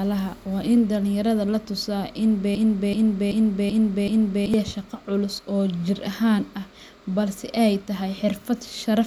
Waa in dhalinyarada la tusaa in beeraha keliya shaqo culus oo jir ahaan ah, balse ay tahay xirfad sharaf